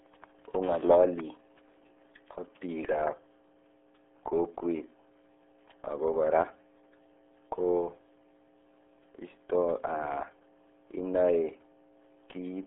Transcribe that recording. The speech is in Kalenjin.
ongololi ak biik ap kokwet ako kora ko istoi inoe kiit